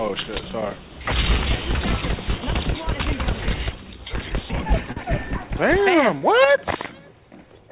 Oh shit, sorry. Damn, what?